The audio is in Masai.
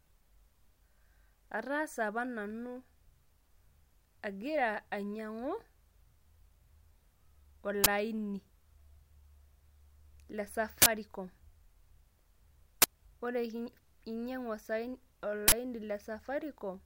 ataasa apa nanu agira ainyiang'u olaini.le safaricom, ore pee inyiang'u olaini le safaricom